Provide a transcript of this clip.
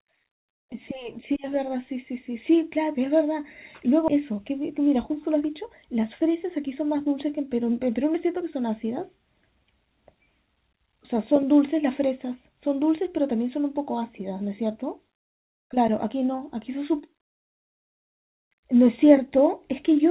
Sí, sí, es verdad, sí, sí, sí, sí, claro, es verdad. Luego, eso, que, mi- que mira, justo lo has dicho, las fresas aquí son más dulces que en Perú. En en Perú no es cierto que son ácidas. O sea, son dulces las fresas. Son dulces, pero también son un poco ácidas, ¿no es cierto? Claro, aquí no, aquí son ¿No es cierto? Es que yo